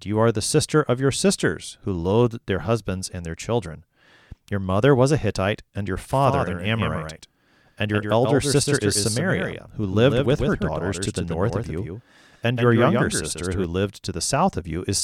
you are the sister of your sisters, who loathed their husbands and their children. Your mother was a Hittite, and your father an Amorite. And your elder sister is Samaria, who lived with her daughters to the north of you, and your younger sister, who lived to the south of you, is